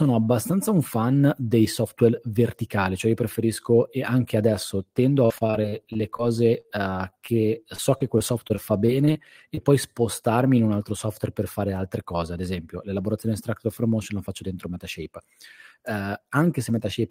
sono abbastanza un fan dei software verticali, cioè io preferisco e anche adesso tendo a fare le cose uh, che so che quel software fa bene e poi spostarmi in un altro software per fare altre cose, ad esempio l'elaborazione structure from motion la faccio dentro Metashape. Uh, anche se Metashape